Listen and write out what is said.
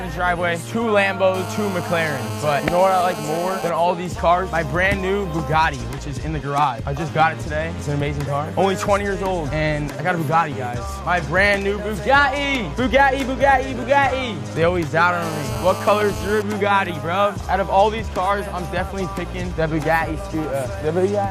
in the driveway, two Lambos, two McLarens. But you know what I like more than all these cars? My brand new Bugatti, which is in the garage. I just got it today. It's an amazing car. Only 20 years old, and I got a Bugatti, guys. My brand new Bugatti. Bugatti, Bugatti, Bugatti. They always doubt on me. What color is your Bugatti, bro? Out of all these cars, I'm definitely picking the Bugatti scooter. Uh, the